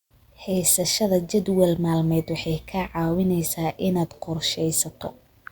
Haysashada jadwal maalmeed waxay kaa caawinaysaa inaad qorsheysato.